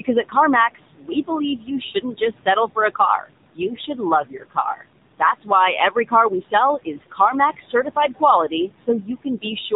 Because at CarMax, we believe you shouldn't just settle for a car. You should love your car. That's why every car we sell is CarMax certified quality so you can be